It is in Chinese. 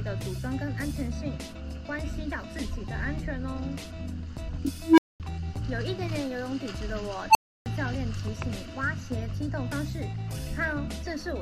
的组装跟安全性关系到自己的安全哦。有一点点游泳底子的我，教练提醒蛙鞋机动方式，看哦，这是我